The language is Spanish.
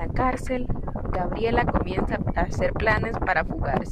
la cárcel, Gabriela comienza a hacer planes para fugarse.